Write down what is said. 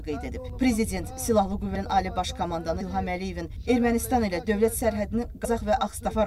qeyd edib. Prezident Silahlı Qüvvələrin Ali Baş Komandanı İlham Əliyevin Ermənistan ilə dövlət sərhədini Qazax və Ağstafa